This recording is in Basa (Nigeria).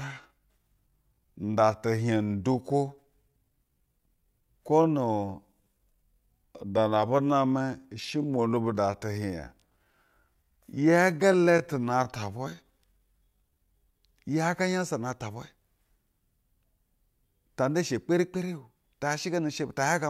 nuda tɛhigya nuudukwo kwo nuudana abu namɛ i shɛ umwono bu da techigya yaga iletu na atwa vwe tanda eshe kperikperi o. Ta hashe gana eshe o. Ta yago